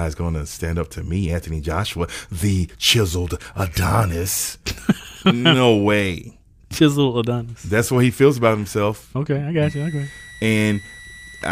is going to stand up to me, Anthony Joshua, the chiseled Adonis. no way. Chiseled Adonis. That's what he feels about himself. Okay, I got you. Okay. And I